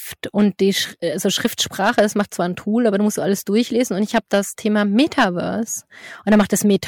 und die Sch also Schriftsprache, es macht zwar ein Tool, aber du musst alles durchlesen und ich habe das Thema Metaverse. Und dann macht es